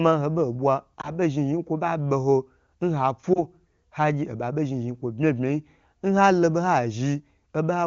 ho ɓo ɓwa aɓo zhni zhni-i n kwo ɓa ɓo ho n hapwo, ha gye oɓa ɓo zhni zhni kwo bmya bmyayi. N ha loɓo ha zhi lo ɓo n ha